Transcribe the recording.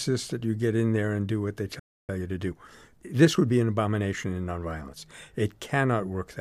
insist that you get in there and do what they tell you to do this would be an abomination in nonviolence. It cannot work